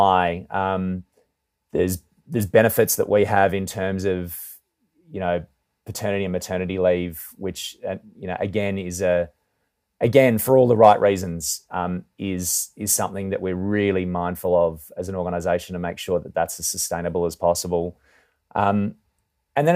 apply. Um, there's there's benefits that we have in terms of you know paternity and maternity leave, which uh, you know again is a again, for all the right reasons, um, is is something that we're really mindful of as an organisation to make sure that that's as sustainable as possible. Um, and then